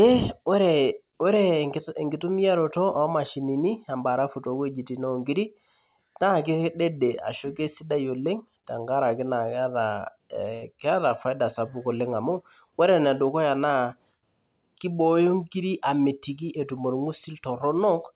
Ee ore, ore enkitumiato omashini embarafu toowuejitin onkiri naa kedede ashu kesidai oleng tenkaraki naa keeta , keeta faida sapuk oleng amu ore enedukuya naa kibooyo nkiri amitiki itayu orngusil toronok